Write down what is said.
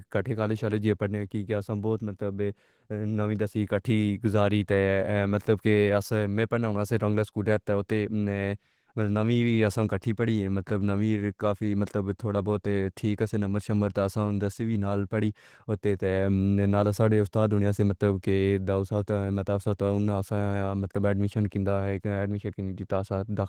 کٹھے کالشیال جے پڑھنے کے اسام بہت مطلب نبی تسیہ کٹھی گزاری تے مطلب کہ میں پڑھنا رنگلا اسکوڈ ہے تے اُتی نبی اسان کو کٹھی پڑھی مطلب نبی کافی مطلب تھوڑا بہت ٹھیک اسے نمبر شمار تاسے دسویں نال پڑھی هوتی تے نال ساڑے استاد ہونیا سی مطلب کہ داؤد صاحب متعاف تھا اُن آسانہ مطلب ایڈمیشن کیندا ہے ایک ایڈمیشن کی تاسے داخلہ